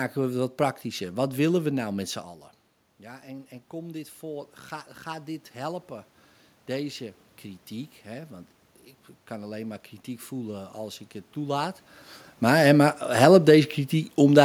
maken we het wat praktischer. Wat willen we nou met z'n allen? Ja, en, en kom dit voor, ga, ga dit helpen deze kritiek, hè, want ik kan alleen maar kritiek voelen als ik het toelaat. Maar, hè, help deze kritiek om daar